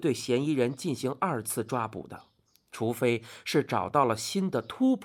对嫌疑人进行二次抓捕的。除非是找到了新的突